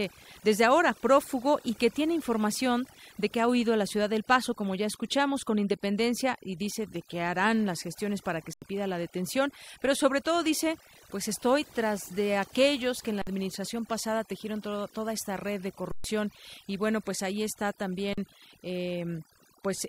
desde ahora, prófugo y que tiene información de que ha huido a la ciudad del Paso, como ya escuchamos, con independencia, y dice de que harán las gestiones para que se pida la detención. Pero sobre todo dice, pues estoy tras de aquellos que en la administración pasada tejieron toda esta red de corrupción. Y bueno, pues ahí está también. Eh, pues